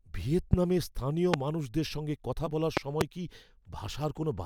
ভিয়েতনামে স্থানীয় মানুষদের সঙ্গে কথা বলার সময় কি ভাষার কোনও